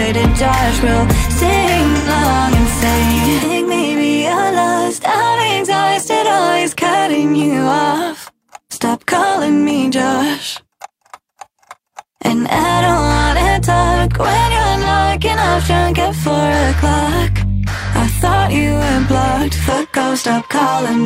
dated Josh will sing along and say You think maybe I lost, I'm exhausted, always cutting you off Stop calling me Josh And I don't wanna talk when you're knocking off drunk at four o'clock I thought you were blocked, fuck off, stop calling